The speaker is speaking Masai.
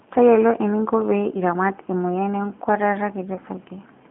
Tayiolo eninko pee iramat emoyian enkuatata kiti osarge.